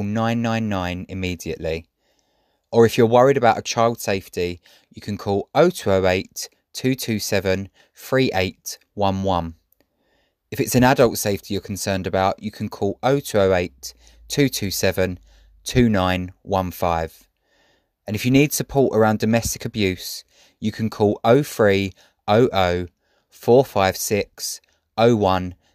999 immediately. Or if you're worried about a child safety, you can call 0208 227 3811. If it's an adult safety you're concerned about, you can call 0208 227 2915. And if you need support around domestic abuse, you can call 0300 456 0174.